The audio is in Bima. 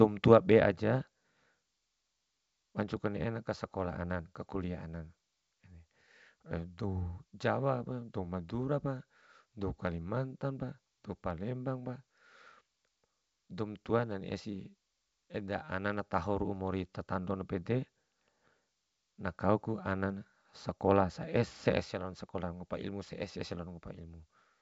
doum tua be aja wancu ku ne'e na kasalo anan, ka kulia anan dou jawa pa, dou madura pa, dou kalimantan pa, dou palembang pa. Doum tua na ne'e si eda anan na taho mori ta tando pede, na kau ku anan sekola sa'ese ese lalon sakolah ngupa ilmu, sampe sa'ese ese lalona ngupa ilmu,